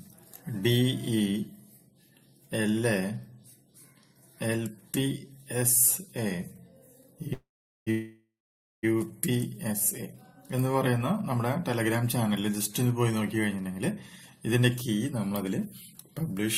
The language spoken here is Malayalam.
D E L A L P S A U P S A എന്ന് പറയുന്ന നമ്മുടെ ടെലഗ്രാം ചാനലിൽ ജസ്റ്റ് ഒന്ന് പോയി നോക്കി കഴിഞ്ഞിട്ടുണ്ടെങ്കിൽ ഇതിന്റെ കീ നമ്മൾ അതിൽ പബ്ലിഷ്